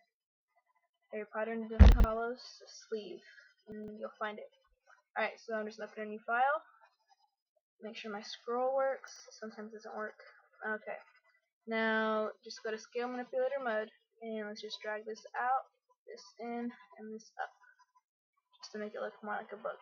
Harry Potter and the Deathly Hallows sleeve, and you'll find it. Alright, so I'm just going to a new file make sure my scroll works. Sometimes it doesn't work. Okay. Now, just go to Scale Manipulator Mode, and let's just drag this out, this in, and this up. Just to make it look more like a book,